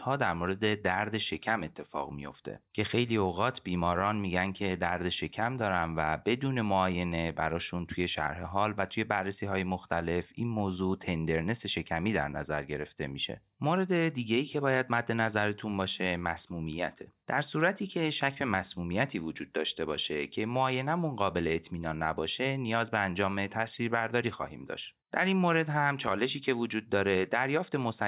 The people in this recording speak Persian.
ها در مورد درد شکم اتفاق میفته که خیلی اوقات بیماران میگن که درد شکم دارن و بدون معاینه براشون توی شرح حال و توی بررسی های مختلف این موضوع تندرنس شکمی در نظر گرفته میشه مورد دیگه ای که باید مد نظرتون باشه مسمومیته در صورتی که شک به مسمومیتی وجود داشته باشه که معاینمون قابل اطمینان نباشه نیاز به انجام تاثیربرداری خواهیم داشت در این مورد هم چالشی که وجود داره دریافت